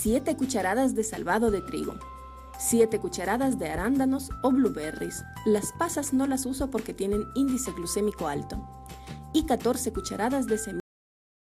7 cucharadas de salvado de trigo, 7 cucharadas de arándanos o blueberries. Las pasas no las uso porque tienen índice glucémico alto y 14 cucharadas de semillas.